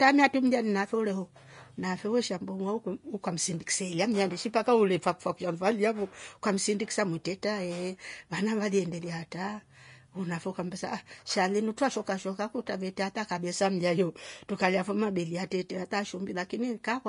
traamia haatri mlya nafee ulehe na fe wesha mbong'oha uk- ukamsindikisa ilya mlyandi shi mpaka ule faku faku valiyau ukamsindiksa matreta eeh vana valiendelia atraa nafe ukambesa aah shalinu twrashoka shoka kutravetre hata kabesa mlyayo trukala fo mabere yatretre hata shumbi lakini kaa